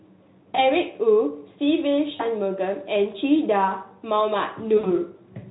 Eric Khoo Se Ve Shanmugam and Che Dah Mohamed Noor